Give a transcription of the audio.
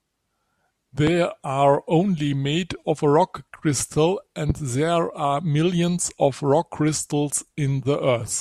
They're only made of rock crystal, and there are millions of rock crystals in the earth.